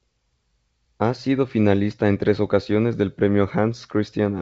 Ha sido finalista en tres ocasiones del Premio Hans Christian